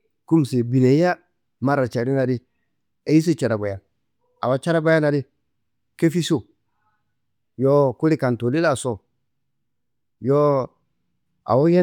kumso, bineya mara celina adi eyiso cedea koyen. Awo cede koyen adi kefiso, yowo kuli kaduli laso, yowo awo yerne